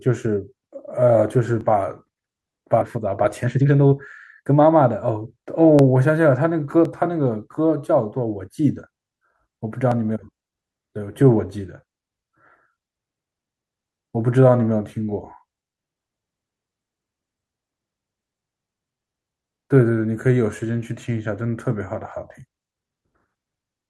就是呃，就是把把复杂，把前世今生都跟妈妈的哦哦，我想起来了，他那个歌，他那个歌叫做《我记得》，我不知道你有没有，对，就我记得，我不知道你有没有听过。对对对，你可以有时间去听一下，真的特别好的好听。